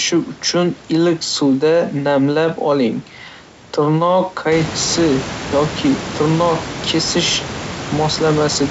uchun iliq suvda namlab oling. Tirnoq qaychisi yoki tirnoq kesish moslamasidan